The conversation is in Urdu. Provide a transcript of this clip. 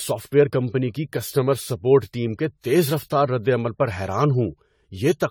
سافٹ ویئر کمپنی کی کسٹمر سپورٹ ٹیم کے تیز رفتار ردعمل پر حیران ہوں۔ یہ